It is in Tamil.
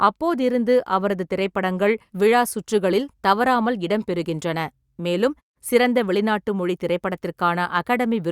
அப்போதிருந்து, அவரது திரைப்படங்கள் விழா சுற்றுகளில் தவறாமல் இடம்பெறுகின்றன, மேலும் சிறந்த வெளிநாட்டு மொழி திரைப்படத்திற்கான அகாடமி